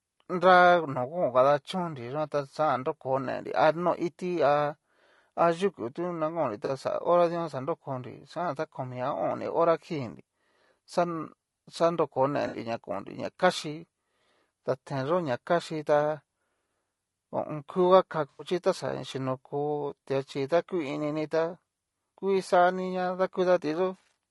nra no kon kadachón'nri dikan ta xa jan nroko nenri, a no iti há yuku ta konrí ta hora dikan xa nrokonri xajan ta komi a o'on hora ni kidinri xa xanroko nenri n konnri ña kaxí datenyó na kaxi tá ho o on. kuga kakó chi ta xa ni chinoko tí achí tá ku ini tá ku ixani ña dakutati yó.